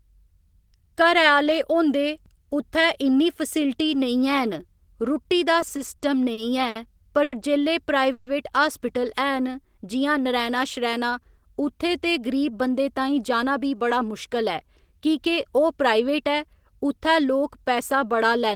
घरै आह्‌ले होंदे उत्थै इ'न्नी फैस्लिटी नेईं है'न रुट्टी दा सिस्टम नेईं ऐ पर जेल्लै प्राईवेट हास्पिटल है'न जि'यां नरायणा शरैणा उत्थै ते गरीब बंदें ताहीं जाना बी बड़ा मुश्कल ऐ की के ओह् प्राईवेट ऐ उत्थै लोक पैसा बड़ा